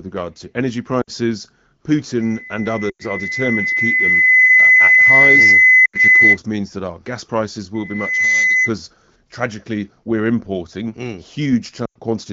regard to energy prices. Putin and others are determined to keep them uh, at highs, mm. which of course means that our gas prices will be much higher because tragically we're importing mm. huge ch- quantities